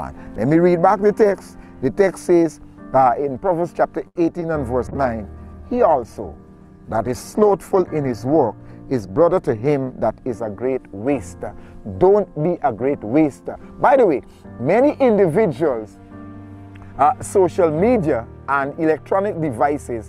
Let me read back the text. The text says uh, in Proverbs chapter 18 and verse 9, He also that is slothful in his work is brother to him that is a great waster. Don't be a great waster. By the way, many individuals, uh, social media and electronic devices